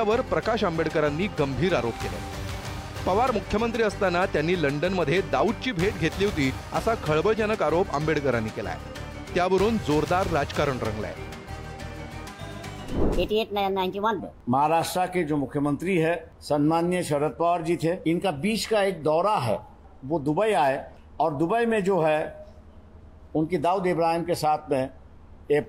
प्रकाश आंबेडकरांनी गंभीर आरोप केले पवार मुख्यमंत्री असताना त्यांनी लंडनमध्ये दाऊदची भेट घेतली होती असा खळबळजनक आरोप आंबेडकरांनी केला आहे त्यावरून जोरदार राजकारण रंगलं आहे 88 में महाराष्ट्र के जो मुख्यमंत्री है सम्मान्य शरद पवार जी थे इनका बीच का एक दौरा है वो दुबई आए और दुबई में जो है उनकी दाऊद इब्राहिम के साथ में एयरपोर्ट